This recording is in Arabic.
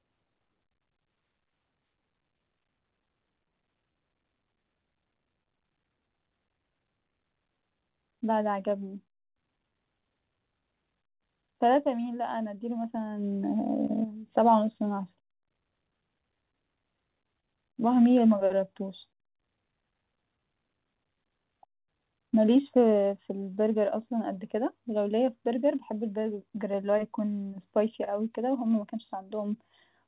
لا لا عجبني تلاتة مين لا أنا أديله مثلا آه، سبعة ونص من عشرة وهمية ما جربتوش ماليش في في البرجر أصلا قد كده ولو ليا في برجر بحب البرجر اللي هو يكون سبايسي قوي كده وهم ما كانش عندهم